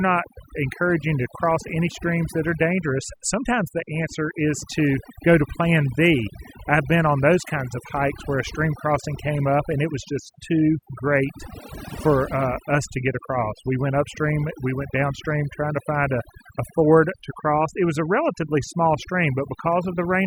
not encouraging to cross any streams that are dangerous. Sometimes the answer is to go to plan B. I've been on those kinds of hikes where a stream crossing came up and it was just too great for uh, us to get across. We went upstream, we went downstream trying to find a, a ford to cross. It was a relatively small stream, but because of the